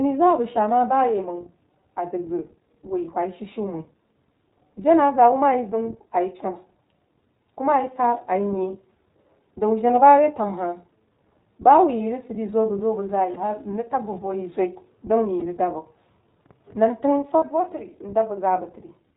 zəni zaa mah bayaimang adəg zəg wi whai shushu mang jena zaa wuh mah yi ziun a yi pena kuh mah yi sata a yi nyeh daun jena bah re tamhah ba hubba yi rig sid dri zuoh bəg zuoh bəg zag yi har mrig tag bəg voh yirizoi daun ni yi rig daab bəg nautəng fhad vou tri ndaadb bəg zaa bəg tri